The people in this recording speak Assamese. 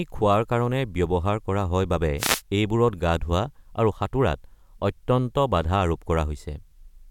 খোৱাৰ কাৰণে ব্যৱহাৰ কৰা হয় বাবে এইবোৰত গা ধুৱা আৰু সাঁতোৰাত অত্যন্ত বাধা আৰোপ কৰা হৈছে।